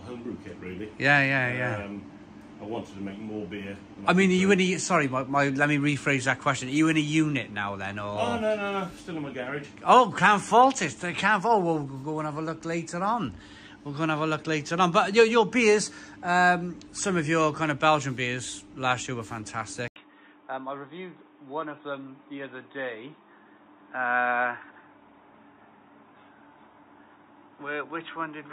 homebrew kit, really. Yeah, yeah, yeah. Um, I wanted to make more beer. I mean, are you in a sorry? My, my, let me rephrase that question. Are you in a unit now then, or? Oh no, no, no, still in my garage. Oh, can't fault it. They can't fault. We'll go and have a look later on. We'll go and have a look later on. But your, your beers, um, some of your kind of Belgian beers last year were fantastic. Um, I reviewed one of them the other day. Uh, where, which one did we